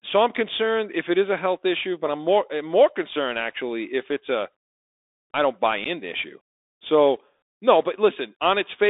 so I'm concerned if it is a health issue, but I'm more eh, more concerned actually if it's a I don't buy in issue. So no, but listen, on its